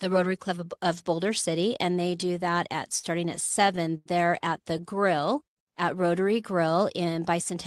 the Rotary Club of Boulder City, and they do that at starting at seven there at the grill at Rotary Grill in Bicentennial